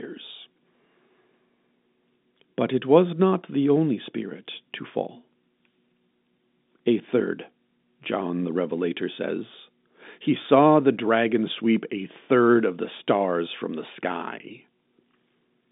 But it was not the only spirit to fall. A third, John the Revelator says, he saw the dragon sweep a third of the stars from the sky.